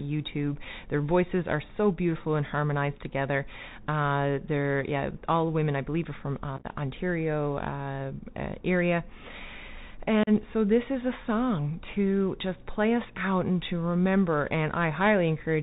YouTube. Their voices are so beautiful and harmonized together. Uh, they're yeah, all women I believe are from uh, the Ontario uh, uh, area. And so this is a song to just play us out and to remember. And I highly encourage